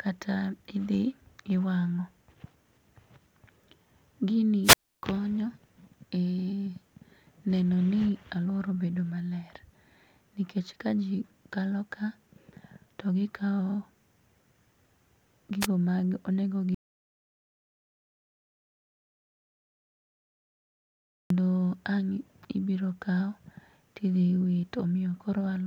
kata idhi iwang'o. Gini konyo ee nenoni aluora obedo maler nikech kajii kalo ka to gikao gigo ma onego kendo ang' ibiro kau tidhi iwito, omiyo koro